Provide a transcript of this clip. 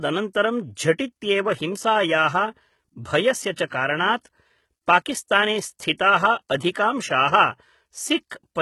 झटित्येव हिंसायाः भयस्य च कारणात् पाकिस्ताने स्थिताः अधिकांशाः सिख्